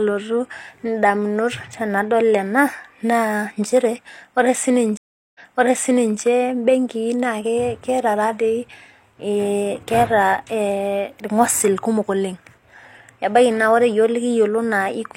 nalotu indamunot tenadol ena, ma injere ore sininche ibenki na keeta tadoi ilngosil kumok oleng ebaiki ore iyiok likiyiolo ena